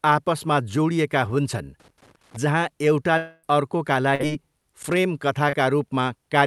आपसमा जोडिएका हुन्छन्, जहाँ एउटाले अर्कोका लागि फ्रेम कथाका रूपमा कार्य